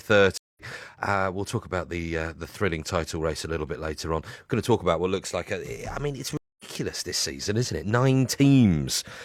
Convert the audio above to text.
thirty. Uh, we'll talk about the uh, the thrilling title race a little bit later on. We're going to talk about what looks like. A, I mean, it's ridiculous this season, isn't it? Nine teams.